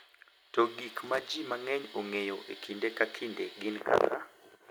To gik ma ji mang’eny ong’eyo kinde ka kinde gin kaka,